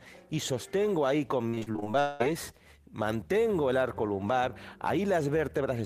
y sostengo ahí con mis lumbares, mantengo el arco lumbar, ahí las vértebras